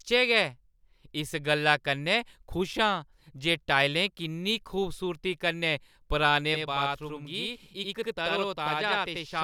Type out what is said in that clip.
सच्चें गै इस गल्ला कन्नै खुश आं जे टाइलें किन्नी खूबसूरती कन्नै पुराने बाथरूम गी इक तरोताजा ते